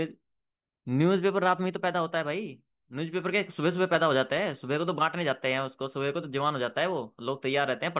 newspaper रात में ही तो पैदा होता है भाई न्यूज़पेपर के सुबह सुबह पैदा हो जाता है सुबह को तो बांटने जाते हैं उसको सुबह को तो जवान हो जाता है वो लोग तैयार रहते हैं